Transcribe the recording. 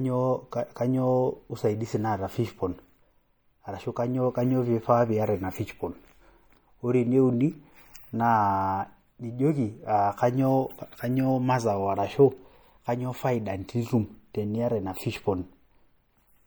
kanyioo usaidizi naata fish pond. Arashu kanyioo pifaa niata ina fish pond. Ore eneuni, naa nijoki kanyioo mazao arashu kanyioo faida nitum teniata ina fish pond.